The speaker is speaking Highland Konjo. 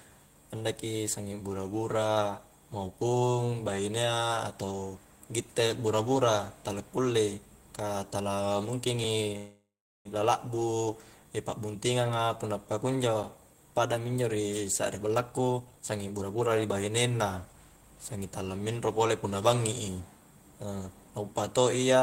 andaki sanging bura-bura maupung bahinea atau gitte akbura-bura, tala kullei, ka tala mungkingi la lakbu pakbuntingang a punna pukunjo, pada mi injo ri sakri ballaku sanging bura-bura ri bahinenna, sanging tala minro pole punna bangngi i na uppa to iya